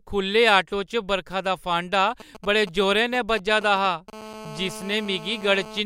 खु'ल्ले आटो च बरखा दा फांडा बड़े जोरें नै बज्जा दा हा, जिसने मिगी गड़चिन्न